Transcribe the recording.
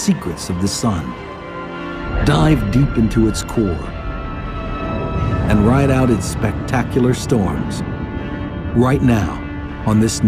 secrets of the sun. Dive deep into its core and ride out its spectacular storms right now on this